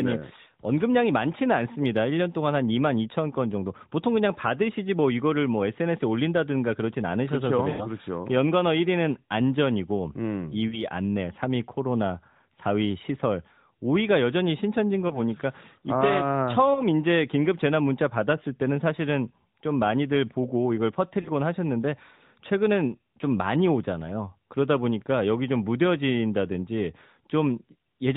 네네. 언급량이 많지는 않습니다. 1년 동안 한 2만 2천 건 정도. 보통 그냥 받으시지 뭐 이거를 뭐 SNS에 올린다든가 그렇진 않으셔서 그렇죠, 그래요 그렇죠. 연관어 1위는 안전이고 음. 2위 안내, 3위 코로나, 4위 시설, 5위가 여전히 신천지인거 보니까 이때 아. 처음 이제 긴급 재난 문자 받았을 때는 사실은 좀 많이들 보고 이걸 퍼뜨리곤 하셨는데 최근엔 좀 많이 오잖아요. 그러다 보니까 여기 좀 무뎌진다든지 좀